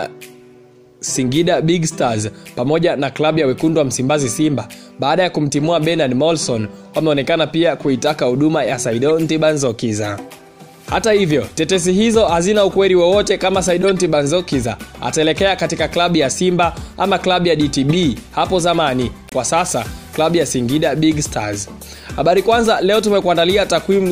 Singida Big Stars pamoja na klabu ya wekundu wa Msimbazi Simba baada ya kumtimua Bernard Molson wameonekana pia kuitaka huduma ya Saidon Tibanzokiza. Hata hivyo, tetesi hizo hazina ukweli wowote kama Saidon Tibanzokiza ataelekea katika klabu ya Simba ama klabu ya DTB hapo zamani, kwa sasa klabu ya Singida Big Stars. Habari kwanza leo tumekuandalia takwimu